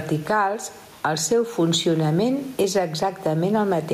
verticals, el seu funcionament és exactament el mateix.